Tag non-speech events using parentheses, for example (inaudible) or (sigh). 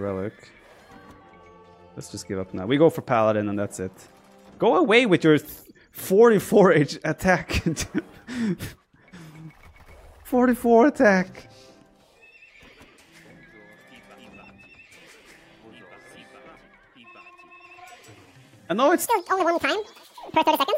relic. Let's just give up now. We go for paladin and that's it. Go away with your 44 H attack. (laughs) (laughs) 44 attack. I know it's still only one time per 30 seconds,